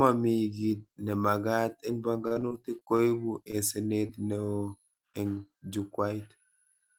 Komamii kit nemagat eng banganutik koibu asenet neo eng Jukwait